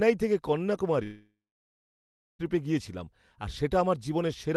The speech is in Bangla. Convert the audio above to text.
থেকে কন্যাকুমারী ট্রিপে গিয়েছিলাম আর সেটা আমার জীবনের সেরা